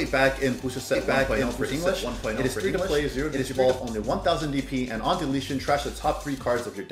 back in Booster Set 1.0 for English. It is 3 to play, 0 Digivolve, only 1000 DP, and on deletion, trash the top 3 cards of your